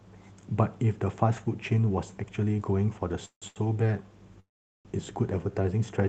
but if the fast food chain was actually going for the so bad it's good advertising